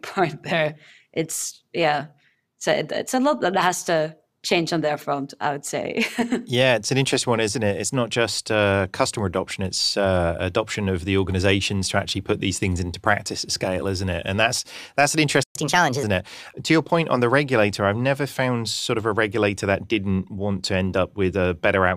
part there. It's yeah. So it, it's a lot that has to change on their front, I would say. yeah, it's an interesting one, isn't it? It's not just uh, customer adoption, it's uh, adoption of the organizations to actually put these things into practice at scale, isn't it? And that's that's an interesting challenge, isn't it? To your point on the regulator, I've never found sort of a regulator that didn't want to end up with a better